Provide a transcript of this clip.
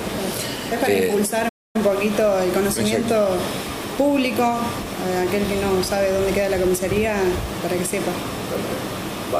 Es para eh, impulsar un poquito el conocimiento público, aquel que no sabe dónde queda la comisaría, para que sepa.